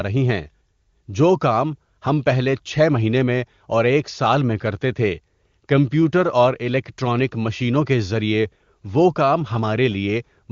رہی ہیں جو کام ہم پہلے چھ مہینے میں اور ایک سال میں کرتے تھے کمپیوٹر اور الیکٹرانک مشینوں کے ذریعے وہ کام ہمارے لیے